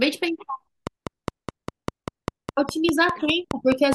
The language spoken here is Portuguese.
Acabei de pensar, otimizar tempo, porque às